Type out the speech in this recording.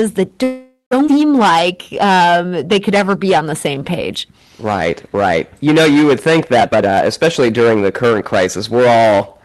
that don't seem like um, they could ever be on the same page? Right, right. You know, you would think that, but uh, especially during the current crisis, we're all